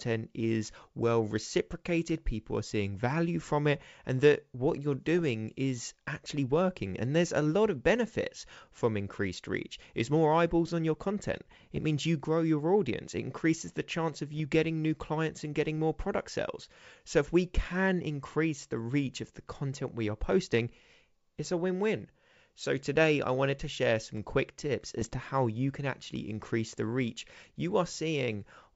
is well reciprocated, people are seeing value from it, and that what you're doing is actually working. And there's a lot of benefits from increased reach. It's more eyeballs on your content, it means you grow your audience, it increases the chance of you getting new clients and getting more product sales. So, if we can increase the reach of the content we are posting, posting, it's a win win. So, today I wanted to share some quick tips as to how you can actually increase the reach you are seeing